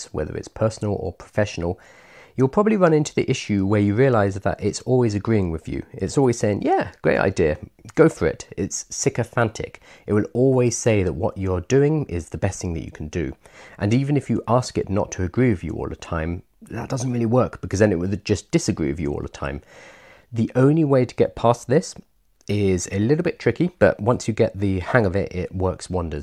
whether it's personal or professional, you'll probably run into the issue where you realize that it's always agreeing with you. It's always saying, Yeah, great idea, go for it. It's sycophantic. It will always say that what you're doing is the best thing that you can do. And even if you ask it not to agree with you all the time, that doesn't really work because then it would just disagree with you all the time. The only way to get past this is a little bit tricky, but once you get the hang of it, it works wonders.